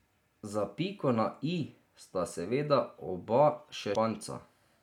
Za piko na i sta seveda oba še Španca.